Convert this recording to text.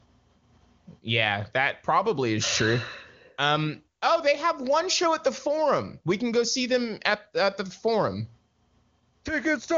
yeah, that probably is true. Um, oh, they have one show at the Forum. We can go see them at at the Forum. Tickets